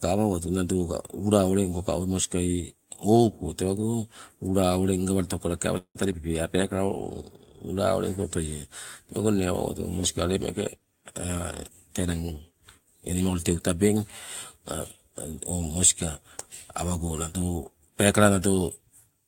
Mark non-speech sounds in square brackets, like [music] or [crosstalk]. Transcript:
awa owatu nado ka ulaa olengka [unintelligible] ouko tewango ulaa olengkoka gawalitoko teka awa talipupe aa peekala ulaa oleng otoie, tewango inne awa owatu o moska lepo meeke [hesitation] tee anang enimol teu tabeng [hesitation] o moska awago nado peekala nado